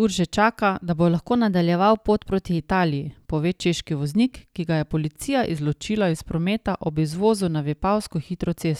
ur že čaka, da bo lahko nadaljeval pot proti Italiji, pove češki voznik, ki ga je policija izločila iz prometa ob izvozu na vipavsko hitro